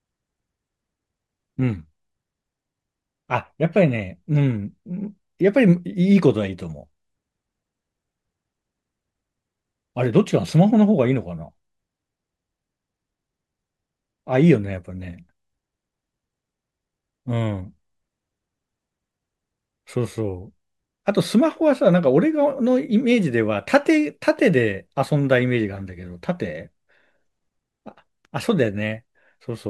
うん。あ、やっぱりね、うん、うんやっぱりいいことはいいと思う。あれ、どっちかなスマホの方がいいのかなあ、いいよね、やっぱね。うん、そうそう。あと、スマホはさ、なんか俺のイメージでは、縦、縦で遊んだイメージがあるんだけど、縦あ、あそうだよね。そうそ